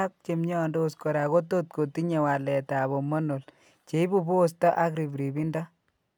chemiondos kora kotot kotinye waleet ab hormonal cheibu posto ak ribribindo